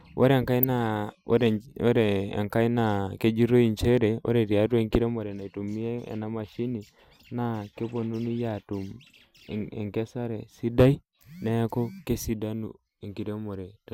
ore enkae naa kejitoi nchere ore tiatua enkiremore naitumiaa ena mashini naa keponunui aatum enkesare sidai neeku kesidanu enkiremore